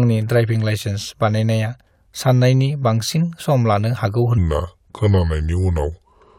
आंनि driving licence बानायनाया सान्नायनि बांसिन सम लानो हागौ होन्ना खोनानायनि उनाव